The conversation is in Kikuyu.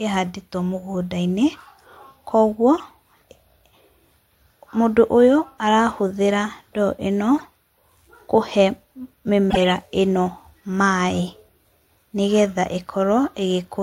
ĩhandĩtwo mũgũnda-inĩ. Koguo, mũndũ ũyũ arahũthĩra ndoo ĩno kũhe mĩmera ĩno maaĩ nĩgetha ĩkorwo ĩgĩkũra